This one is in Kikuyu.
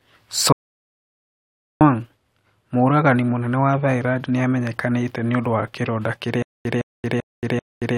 Pumpuang: Mũũragani mũnene wa Thailand niamenyekanite niundũ wa kiroda kiria